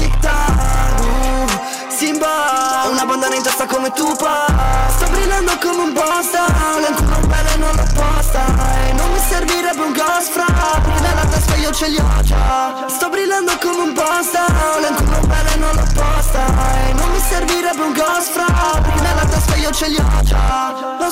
tic tac uh, Simba, una bandana in testa come Tupac Sto brillando come un bosta L'enculo un bel e non l'ho posta E non mi servirebbe un ghost fra Perché nella tasca io ce li ho già Sto brillando come un bosta